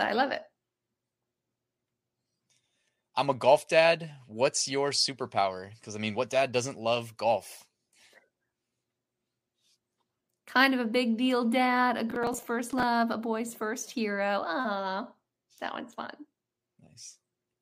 So I love it. I'm a golf dad. What's your superpower? Because I mean, what dad doesn't love golf? Kind of a big deal, dad. A girl's first love, a boy's first hero. Ah, that one's fun. Nice.